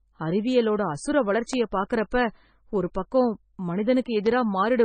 அறிவியலோட அசுர வளர்ச்சியை பார்க்கிறப்ப ஒரு பக்கம் , மனிதனுக்கு எதிரா மாறிடும்னு